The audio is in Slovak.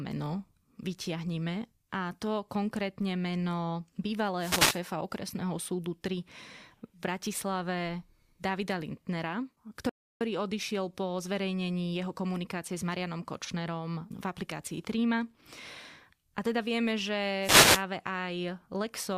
meno vyťahnime a to konkrétne meno bývalého šéfa okresného súdu 3 v Bratislave Davida Lindnera, ktorý odišiel po zverejnení jeho komunikácie s Marianom Kočnerom v aplikácii Tríma. A teda vieme, že práve aj Lexov